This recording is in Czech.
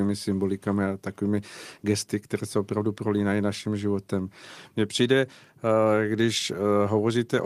symbolikami a takovými gesty, které se opravdu prolínají naším životem. Mně přijde, eh, když eh, hovoříte o